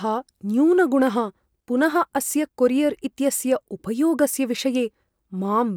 न्यूनगुणः पुनः अस्य कोरियर् इत्यस्य उपयोगस्य विषये मां